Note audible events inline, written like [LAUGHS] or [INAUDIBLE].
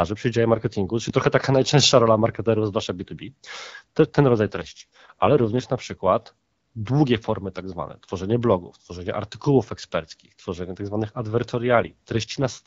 przy dziale marketingu, czyli trochę taka [LAUGHS] najczęstsza rola marketerów, zwłaszcza B2B, te, ten rodzaj treści. Ale również na przykład długie formy tak zwane, tworzenie blogów, tworzenie artykułów eksperckich, tworzenie tak zwanych adwertoriali, treści na